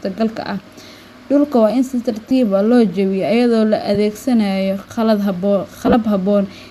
galka ah .Dhulka waa in si tartiib ah loo jabiyo ayadoo la adeegsanaayo qalab habboon